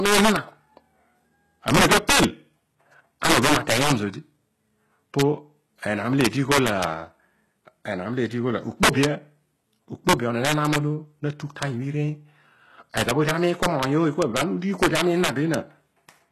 amiin zina ezobho odi apel pana oru emu amiin zodi pe nam olo eedi ighol ukpobia ukpobia onon enam olo natugh tan yu ireiny. Ezobho odi amiin oiy ooy benaan po